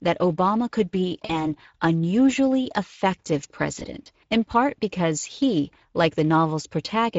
that Obama could be an unusually effective president, in part because he, like the novel's protagonist,